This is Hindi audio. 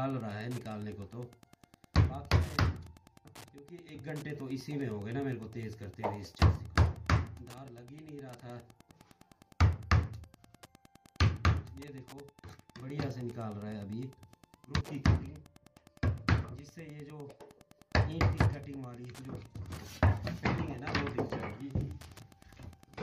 रहा है निकालने को तो बाकी क्योंकि एक घंटे तो इसी में हो गए ना मेरे को तेज़ करते हुए इस चीज को धार लग ही नहीं रहा था ये देखो बढ़िया से निकाल रहा है अभी रूप की कटिंग जिससे ये जो ईट की कटिंग वाली जो फिटिंग है ना वो दिख जाएगी